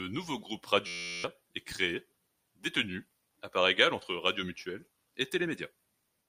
nouveau groupe Radiomédia est créé, détenu à parts égales entre Radiomutuel et Télémédia.